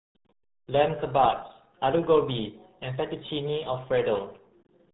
Lamb Kebabs Alu Gobi and Fettuccine Alfredo